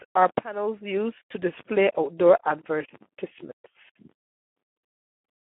are panels used to display outdoor advertisements